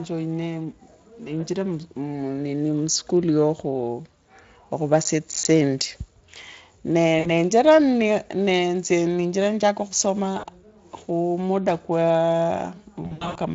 jinemuu ninjire mskulu yaa khuvasya tsisendi nee nenjera nee neenzya niinjira nenjaka kusoma khumuda kwa mwaka